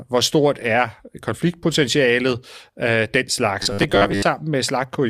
hvor stort er konfliktpotentialet, øh, den slags. Og det gør vi sammen med Slatko